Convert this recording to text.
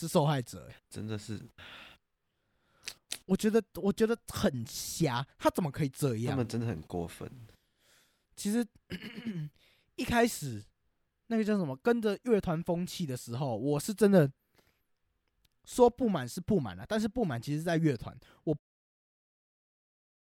是受害者，真的是。我觉得我觉得很瞎，他怎么可以这样？他们真的很过分。其实 一开始那个叫什么跟着乐团风气的时候，我是真的说不满是不满的，但是不满其实，在乐团，我不满那个老师其实没有很多。